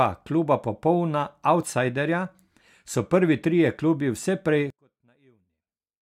kluba popolna avtsajderja, so prvi trije klubi vse prej kot naivni.